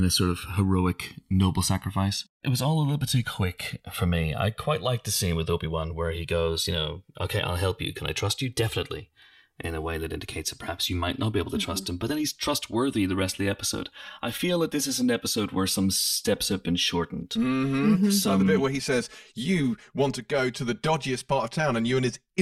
a sort of heroic, noble sacrifice. It was all a little bit too quick for me. I quite liked the scene with Obi Wan where he goes, you know, okay, I'll help you. Can I trust you? Definitely. In a way that indicates that perhaps you might not be able to mm-hmm. trust him, but then he's trustworthy the rest of the episode. I feel that this is an episode where some steps have been shortened. Mm-hmm. Some, mm-hmm. like the bit where he says, "You want to go to the dodgiest part of town," and Ewan is